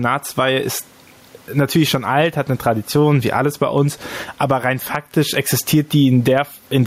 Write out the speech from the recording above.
Diakonatsweihe ist natürlich schon alt, hat eine Tradition, wie alles bei uns, aber rein faktisch existiert die in der, in